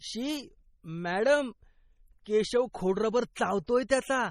शी! Madam, Keshav खोडरबर चावतोय त्याचा.